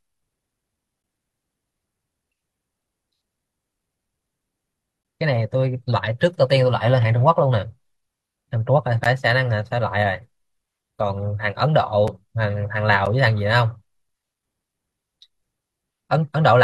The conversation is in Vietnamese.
cái này tôi loại trước đầu tiên tôi loại lên hàng Trung Quốc luôn nè hàng Trung Quốc là phải khả năng là phải loại rồi còn hàng Ấn Độ hàng hàng Lào với hàng gì nữa không Ấn Ấn Độ